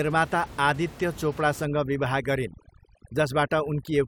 निर्माता आदित्य चोपडासँग विवाह गरिन्, जसबाट उनकी